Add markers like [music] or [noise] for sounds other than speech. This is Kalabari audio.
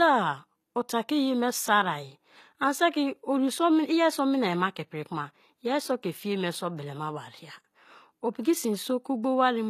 gbolaa ota ke ye me soa-ai ane saki [unintelligible] iyeriso minia ma ke pri kuma yeriso ke fie me so bele ma ba ria, o piki sin so kugbo wa ri